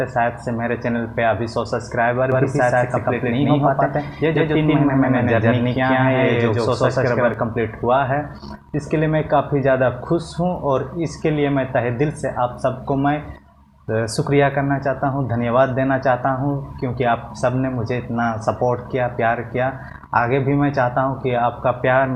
शायद से मेरे चैनल पे अभी 100 सब्सक्राइबर भी शायद से कंप्लीट नहीं हो पाते ये जो तीन महीने मैंने जर्नी किया है ये जो सौ सब्सक्राइबर कम्प्लीट हुआ है इसके लिए मैं काफ़ी ज़्यादा खुश हूँ और इसके लिए मैं तहे दिल से आप सबको मैं शुक्रिया करना चाहता हूँ धन्यवाद देना चाहता हूँ क्योंकि आप सब ने मुझे इतना सपोर्ट किया प्यार किया आगे भी मैं चाहता हूँ कि आपका प्यार